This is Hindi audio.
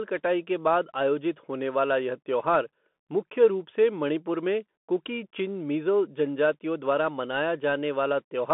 कटाई के बाद आयोजित होने वाला यह त्योहार मुख्य रूप से मणिपुर में कुकी चिन मिज़ो जनजातियों द्वारा मनाया जाने वाला त्योहार